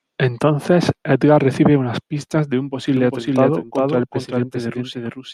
Entonces, Edgar recibe unas pistas de un posible atentado contra el Presidente de Rusia.